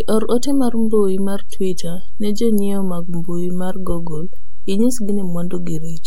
or ote mar mbui mar twita ne jonyiewo mag mbui mar google inyisgi ni mwandu gi richo